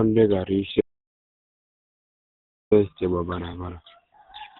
konde garishek chebo barabara